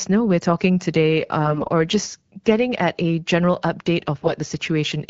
know. We're talking today, um, or just getting at a general update of what the situation